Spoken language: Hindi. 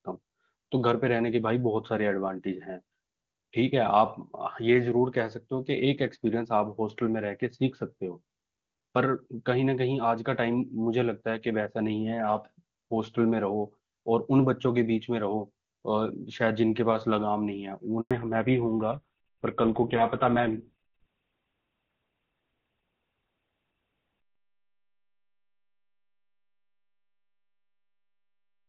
हूँ तो घर पे रहने के भाई बहुत सारे एडवांटेज हैं ठीक है आप ये जरूर कह सकते हो कि एक एक्सपीरियंस आप हॉस्टल में रह के सीख सकते हो पर कहीं ना कहीं आज का टाइम मुझे लगता है कि वैसा नहीं है आप हॉस्टल में रहो और उन बच्चों के बीच में रहो और शायद जिनके पास लगाम नहीं है उनमें मैं भी हूँगा पर कल को क्या पता मैं